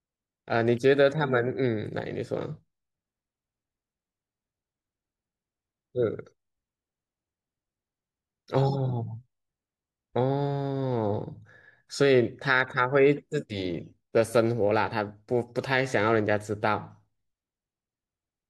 啊、呃你觉得他们，嗯，来，你说，嗯，哦，哦，所以他他会自己的生活啦，他不不太想要人家知道